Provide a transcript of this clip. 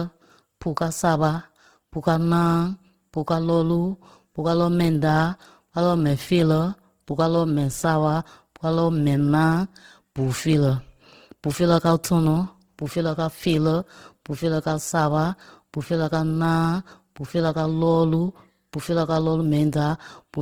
Puu káo saaɓa Puu káo náaŋ Puu káo lɔ́ɔlu Puu káo lɔ́ɔlu mɛi da Puu káo lɔ́ɔlu mɛi feerɛ Puu káo lɔ́ɔlu mɛi saaɓa Puu káo lɔ́ɔlu mɛi náaŋ Buu feerɛ Buu feerɛ káo tɔnɔ Buu feerɛ káo feerɛ Buu feerɛ káo saaɓa Buu feerɛ káo náaŋ Buu feerɛ káo lɔ́ɔlu Buu feerɛ káo lɔ́ɔlu mɛi da Buu